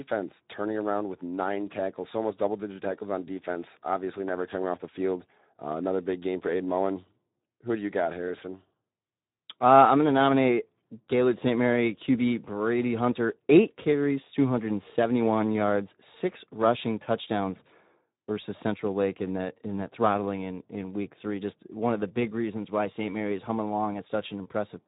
defense, turning around with nine tackles, so almost double digit tackles on defense. Obviously, never coming off the field. Uh, another big game for Ayden Mullin. Who do you got, Harrison? Uh, I'm going to nominate Gaylord St. Mary QB Brady Hunter. Eight carries, 271 yards, six rushing touchdowns versus Central Lake in that in that throttling in, in week three. Just one of the big reasons why St. Mary is humming along at such an impressive